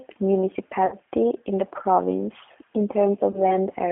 municipality in the province in terms of land area.